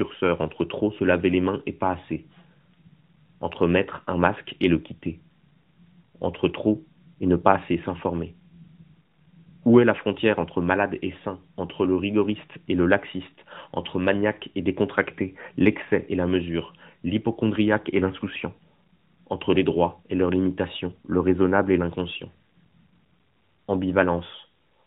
curseur entre trop se laver les mains et pas assez, entre mettre un masque et le quitter, entre trop et ne pas assez s'informer Où est la frontière entre malade et sain, entre le rigoriste et le laxiste, entre maniaque et décontracté, l'excès et la mesure, l'hypochondriaque et l'insouciant, entre les droits et leurs limitations, le raisonnable et l'inconscient Ambivalence